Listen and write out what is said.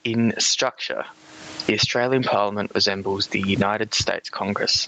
In "structure", the Australian Parliament resembles the United States Congress.